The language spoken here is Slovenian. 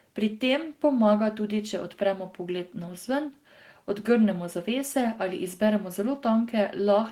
Pri tem pomaga tudi, če odpremo pogled navzven, odgrnemo zavese ali izberemo zelo tanke, lahne